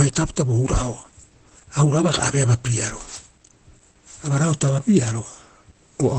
heetaapita bo hura'oo. A huraabaa aga abeea bapiaro. Abaraauta bapiaro